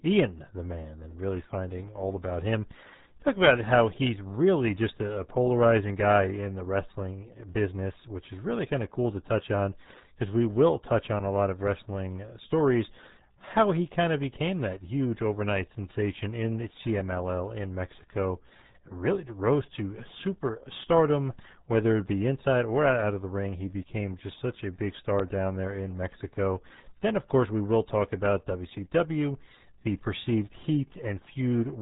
Ian the man, and really finding all about him talk about how he's really just a, a, polarizing guy in the wrestling business, which is really kind of cool to touch on because we will touch on a lot of wrestling stories. How he kind of became that huge overnight sensation in CMLL in Mexico, really rose to super stardom, whether it be inside or out of the ring. He became just such a big star down there in Mexico. Then, of course, we will talk about WCW the perceived heat and feud